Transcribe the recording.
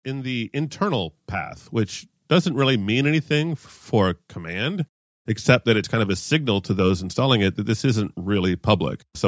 in the internal path, which doesn't really mean anything for a command, except that it's kind of a signal to those installing it that this isn't really public.